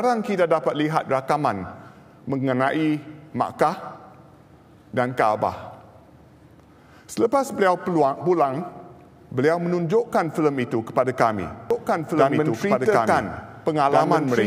kita dapat lihat rakaman mengenai Makkah dan Kaabah Selepas beliau pulang, beliau menunjukkan filem itu kepada kami dan menceritakan pengalaman